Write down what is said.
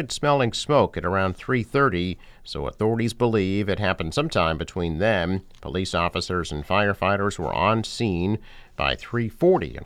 smelling smoke at around 3:30, so authorities believe it happened sometime between them. Police officers and firefighters were on scene. By 3:40 on